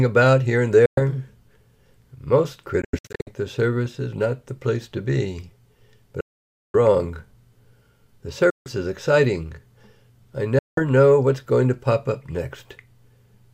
about here and there. Most critters think the surface is not the place to be, but wrong. The surface is exciting. I never know what's going to pop up next.